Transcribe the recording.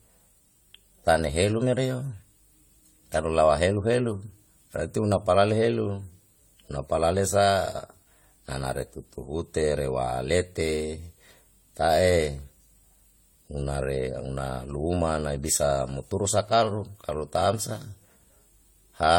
tan helu mereo taru lawa helu helu berati unapalale helu unpalale sa nanare tutu rute lewa lete tae unare una luma nae bisa muturu sa karu karu tam sa ha